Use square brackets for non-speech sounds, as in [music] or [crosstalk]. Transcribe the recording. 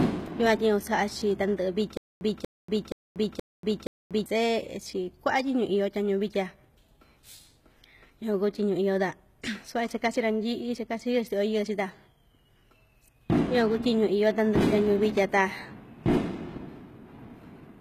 [noise] yukuan tyiñu saꞌa‑chi tandɨꞌɨ vitya seꞌe‑chi kuaꞌa tyiñu iyo tyañu vitya yukuan kuu tyiñu iyo ta [hesitation] suvaꞌa‑chi cha kachi randɨꞌɨ cha kachi [hesitation] ta [noise] yukuan tyiñu iyo tandɨꞌɨ [noise] tyañu vitya ta